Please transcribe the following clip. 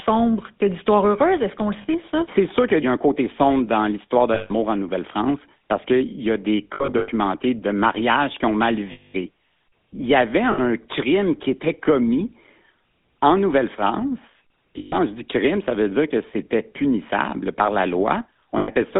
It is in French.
sombres que d'histoires heureuses? Est-ce qu'on le sait, ça? C'est sûr qu'il y a un côté sombre dans l'histoire de l'amour en Nouvelle-France parce qu'il y a des cas documentés de mariages qui ont mal viré. Il y avait un crime qui était commis en Nouvelle-France. Puis quand je dit crime, ça veut dire que c'était punissable par la loi. On appelle ça